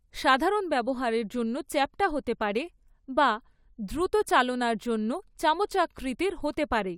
সাধারণ ব্যবহারের জন্য চ্যাপ্টা হতে পারে বা দ্রুত চালনার জন্য চামচাকৃতির হতে পারে।